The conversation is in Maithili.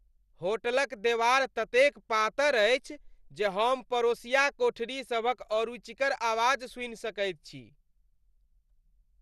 होटलक देवार ततेक पातर अछि जे हम पड़ोसिया कोठरी सभक अरुचिकर आवाज सुनि सकैत छी।